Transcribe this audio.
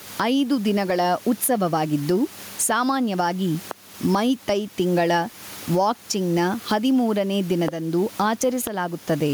ಐದು ದಿನಗಳ ಉತ್ಸವವಾಗಿದ್ದು, ಸಾಮಾನ್ಯವಾಗಿ ಮೈತೈತಿಂಗಳ ವಾಕ್ಚಿಂಗ್‌ನ ಹದಿಮೂರನೇ ದಿನದಂದು ಆಚರಿಸಲಾಗುತ್ತದೆ.